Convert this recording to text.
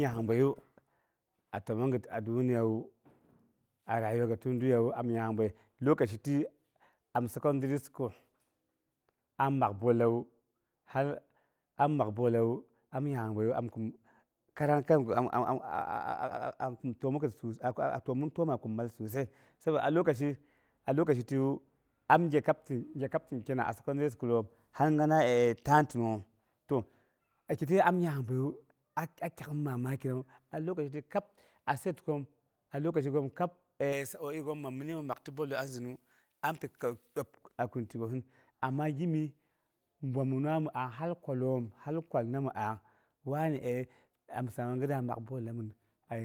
nyanghabeiyu a təmongit ad niyawu, a rayuwa gət tunnduiyawu am nyangbei lokashi ti am secondary school am mak bollawu hal, am mak bolawu am yangha ngoiyu am kum, karang kam git kum tw monghit a-a ah twomim twoma kin maal sosai, saboda a lokashi, a lokashi tiwu, am nghe kaptin kena a secondary school om, ha nyana tanti ghom. To kiti am nyanghabeiya a ta'ghm mamakinawu. A lokashi ti kab a set gom, a lokashi ghom kab sa'oi ghomam min mak ti bok a anangzinu, am pi kəi dip a kinti gohin, amma gimi bwaguna mi'a kwalom hal kwal nimi'a wani? eh, am sam ko ghida mak bola min aye